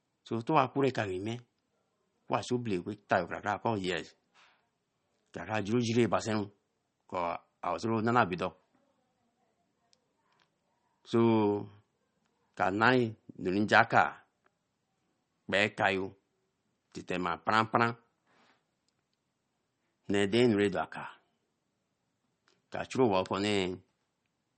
So towa kura ekayo yime, owasi ebelea ku etayo kra kor yes. kra kra juń juri ra basenru kor owa sey nama bido. so nae jakar, Kpe kayo titen ma paran paran na dainu ra dakar. Wa churi ewa Kone yee.